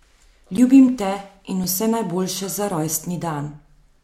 Ljubim te in vse najboljše za rojstni dan.